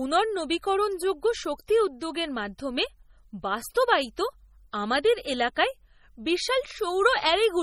পুনর্নবীকরণযোগ্য শক্তি উদ্যোগের মাধ্যমে বাস্তবায়িত আমাদের এলাকায় বিশাল সৌর অ্যারেগুলো